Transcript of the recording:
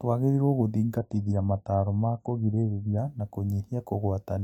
"No-tũagĩrĩirwo gũthingatithia mataro ma-kũgirĩrĩria na kũnyihia kũgwatanio."